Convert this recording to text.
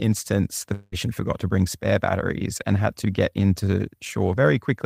instance, the patient forgot to bring spare batteries and had to get into shore very quickly